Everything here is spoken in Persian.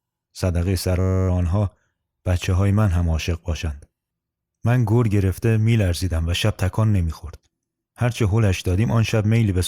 صدقه سر آنها بچه های من هم عاشق باشند من گور گرفته میلرزیدم و شب تکان نمیخورد هرچه هلش دادیم آن شب میلی به